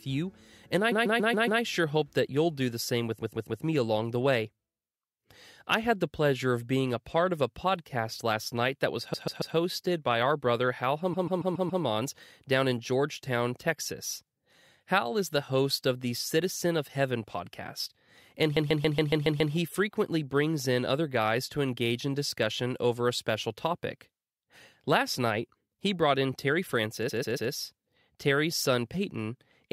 you, and I sure hope that you'll do the same with me along the way. I had the pleasure of being a part of a podcast last night that was hosted by our brother Hal Hammons down in Georgetown, Texas. Hal is the host of the Citizen of Heaven podcast, and he frequently brings in other guys to engage in discussion over a special topic. Last night, he brought in Terry Francis, Terry's son Peyton,